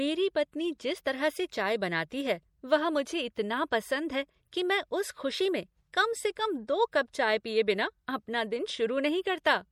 मेरी पत्नी जिस तरह से चाय बनाती है वह मुझे इतना पसंद है कि मैं उस खुशी में कम से कम दो कप चाय पीए बिना अपना दिन शुरू नहीं करता।